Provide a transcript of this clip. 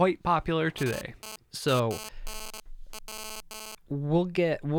popular today. So we'll get we'll